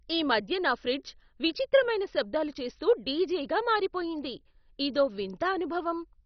ఈ మధ్య నా ఫ్రిడ్జ్ విచిత్రమైన శబ్దాలు చేస్తూ డీజేగా మారిపోయింది. ఇదో వింత అనుభవం!